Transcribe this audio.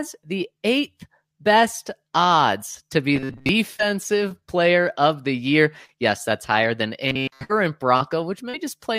the eighth best odds to be the defensive player of the year. Yes, that's higher than any current Bronco, which may just play